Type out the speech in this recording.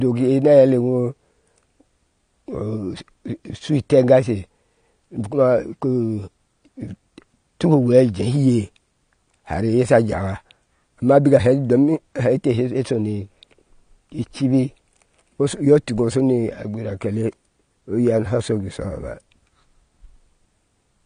doka na aeile ŋo ushu tengashe utuk uwhe ujehi iye here eye sha jawa amma bik shee eti domin here ete she shuni cibi iyoo tuk iŋo shunu agwira kele oye hai oshogwi shohohoba